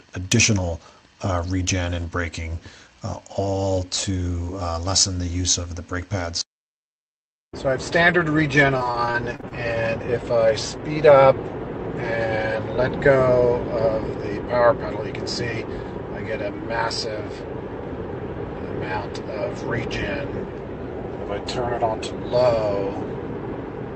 additional uh, regen and braking, uh, all to uh, lessen the use of the brake pads. So I have standard regen on, and if I speed up and let go of the power pedal, you can see I get a massive amount of regen. And if I turn it on to low,